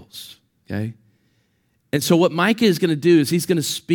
idols. Okay? And so, what Micah is going to do is he's going to speak